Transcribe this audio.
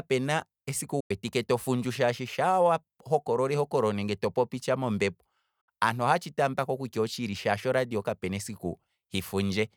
kapena esiku wu wteki tofundju shaa wahokolola ehokololo nenge to popi tsha mombepo, aantu ohaa tshi taambako kutya otshili shaashi oradio kapena esiku hifundje,